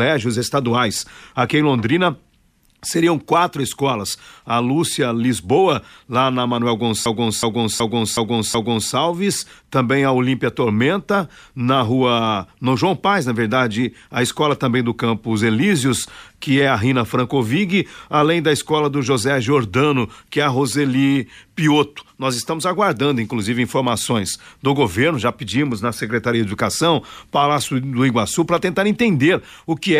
colégios estaduais. Aqui em Londrina, Seriam quatro escolas: a Lúcia Lisboa, lá na Manuel Gonçalves, também a Olímpia Tormenta, na rua. No João Paz, na verdade, a escola também do Campos Elíseos, que é a Rina Francovig, além da escola do José Jordano, que é a Roseli Piotto. Nós estamos aguardando, inclusive, informações do governo, já pedimos na Secretaria de Educação, Palácio do Iguaçu, para tentar entender o que